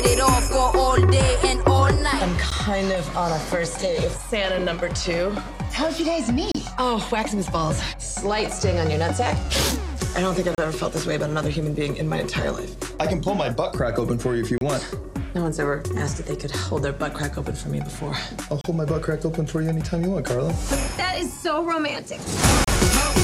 it on kind of on a first date with Santa number two. How'd you guys meet? Oh, waxing his balls. Slight sting on your nutsack. I don't think I've ever felt this way about another human being in my entire life. I can pull my butt crack open for you if you want. No one's ever asked if they could hold their butt crack open for me before. I'll hold my butt crack open for you anytime you want, Carla. That is so romantic.